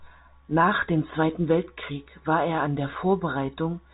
Nach dem Zweiten Weltkrieg war er an der Vorbereitung